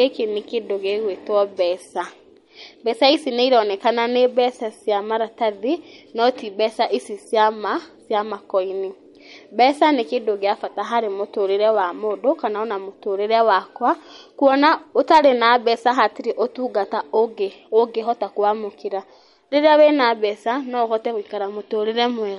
gĩkĩ nĩ kĩndũ gĩgũĩtwo mbeca. Mbeca ici nĩ ironekana nĩ mbeca cia maratathi no ti mbeca ici cia makoini. Mbeca nĩ kĩndũ gĩa bata harĩ mũtũrĩre wa mũndũ kana ona mũtũrĩre wakwa, kuona ũtarĩ na mbeca hatirĩ ũtungata ũngĩhota kwamũkĩra. Rĩrĩa wĩna mbeca no ũhote gũikara mũtũrĩre mwega